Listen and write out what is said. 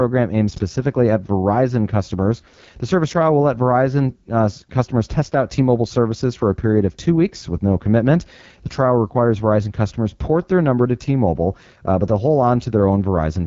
program aimed specifically at Verizon customers. The service trial will let Verizon uh, customers test out T Mobile services for a period of two weeks with no commitment. The trial requires Verizon customers port their number to T Mobile, uh, but they'll hold on to their own Verizon